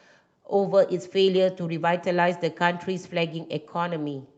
over its failure to revitalise the country's flagging economy